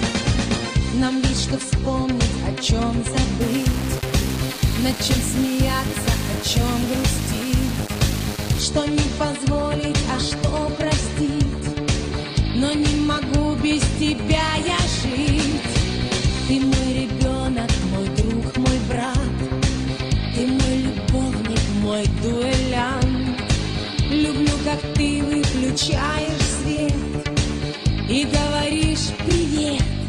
чем забыть, над чем смеяться, о чем грустить, что не позволить, а что простить, но не могу без тебя я жить. Ты мой ребенок, мой друг, мой брат, ты мой любовник, мой дуэлянт. Люблю, как ты выключаешь свет и говоришь привет.